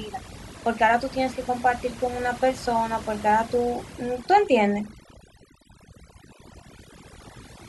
vida, porque ahora tú tienes que compartir con una persona, porque ahora tú, mm, ¿tú entiendes?